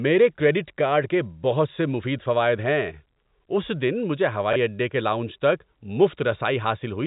میرے credit card کے بہت سے مفید فوائد ہیں۔ اُس دن مجھے ہوائی اڈے کے لاؤنج تک مفت رسائی حاصل ہوئی